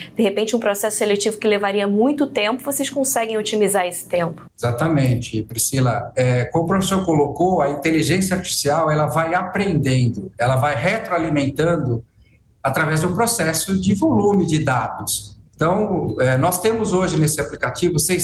De repente, um processo seletivo que levaria muito tempo, vocês conseguem otimizar esse tempo. Exatamente, Priscila. É, como o professor colocou, a inteligência artificial ela vai aprendendo, ela vai retroalimentando através do processo de volume de dados. Então, é, nós temos hoje nesse aplicativo